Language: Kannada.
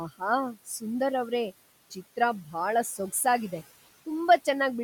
ಆಹಾ! ಸುಂದರ್‌ ಅವ್ರೇ, ಚಿತ್ರ ಭಾಳ ಸೊಗ್ಸಾಗಿದೆ! ತುಂಬಾ ಚೆನ್ನಾಗ್‌